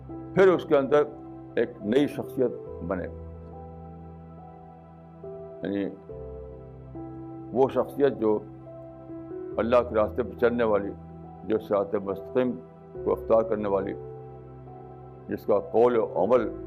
फिर उसके अंदर एक नई शख्सियत बने यानी वो शख्सियत जो अल्लाह के रास्ते पर चलने वाली जो सिरात मस्तम को अख्तियार करने वाली जिसका कौल अमल